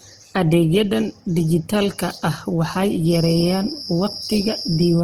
Adeegyada dijitaalka ah waxay yareeyaan wakhtiga